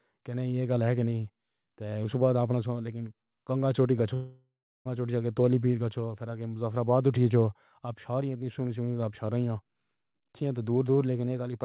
کہنا یہ گَل ہے کہ نہیں۔ اُس بعد اپنا سونا لیکن گنگا چوڑی کا چھوڑو گنگا چوڑی جا کے تولی پیر کا چھورا۔ پھر مظفرآباد اُٹھی جو شاہ نے سُنی ہوگی۔ شاہ نے یہ دور دور لیکن یہ گالی